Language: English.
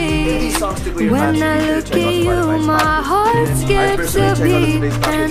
leave. When I look at you, my heart skips a beat, and